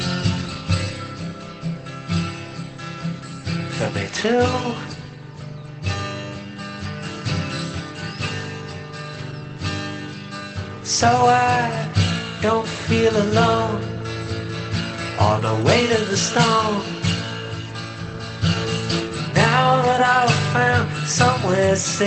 For me too so I don't feel alone on the way to the stone. Now that I've found somewhere safe